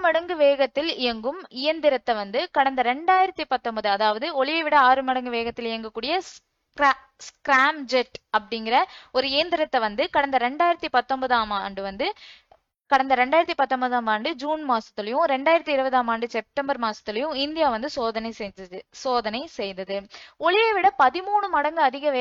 மடங்கு வேகத்தில் இயங்கும் இயந்திரத்தை வந்து கடந்த ரெண்டாயிரத்தி பத்தொன்பது அதாவது ஒளியை விட ஆறு மடங்கு வேகத்தில் இயங்கக்கூடிய ஸ்கிராம் ஜெட் அப்படிங்கிற ஒரு இயந்திரத்தை வந்து கடந்த ரெண்டாயிரத்தி பத்தொன்பதாம் ஆண்டு வந்து கடந்த ரெண்டாயிரத்தி பத்தொன்பதாம் ஆண்டு ஜூன் மாசத்துலயும் ரெண்டாயிரத்தி இருபதாம் ஆண்டு செப்டம்பர் மாசத்துலயும் இந்தியா வந்து சோதனை செஞ்சது சோதனை செய்தது ஒளியை விட பதிமூணு மடங்கு அதிக